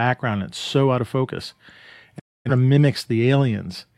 background. It's so out of focus, of mimics the aliens.